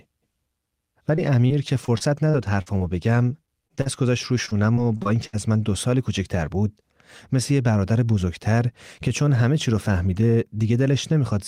ولی امیر که فرصت نداد حرفامو بگم دست گذاشت رو شونم و با اینکه از من دو سال کوچکتر بود مثل یه برادر بزرگتر که چون همه چی رو فهمیده دیگه دلش نمیخواد